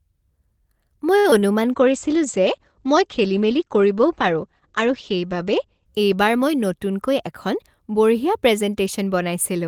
মই অনুমান কৰিছিলো যে মই খেলিমেলি কৰিবও পাৰোঁ আৰু সেইবাবে এইবাৰ মই নতুনকৈ এখন বঢ়িয়া প্ৰেজেণ্টেশ্যন বনাইছিলোঁ।